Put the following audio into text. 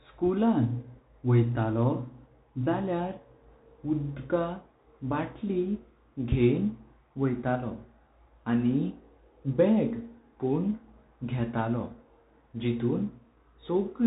स्कूलान वयतलो जाल्यार उदका बॉटली घेन वयतलो। आणी बग पण घेतलो जिथून सगली